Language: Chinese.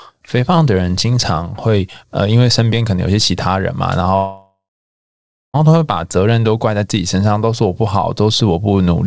肥胖的人经常会呃，因为身边可能有些其他人嘛，然后像都会把责任都怪在自己身上，都是我不好，都是我不努